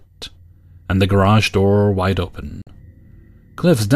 lit, and the garage door wide open. Cliff's